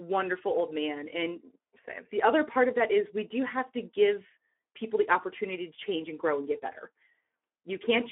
wonderful old man. And Same. the other part of that is we do have to give people the opportunity to change and grow and get better. You can't